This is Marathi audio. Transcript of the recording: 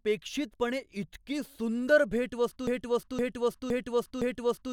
अनपेक्षितपणे इतकी सुंदर भेटवस्तू